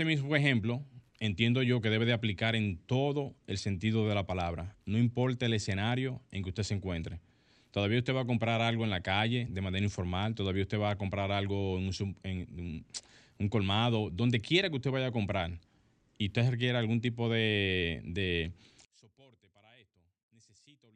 mismo ejemplo entiendo yo que debe de aplicar en todo el sentido de la palabra, no importa el escenario en que usted se encuentre todavía usted va a comprar algo en la calle de manera informal, todavía usted va a comprar algo en un, colmado, donde quiera que usted vaya a comprar y usted requiere algún tipo de, soporte para esto, necesita